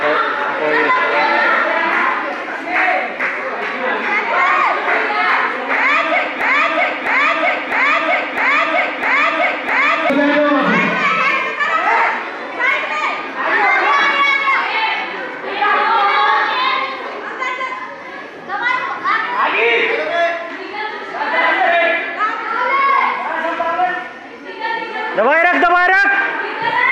दबाए रख दबाए रख